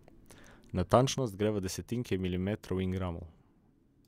Natančnost gre v desetinke milimetrov in gramov.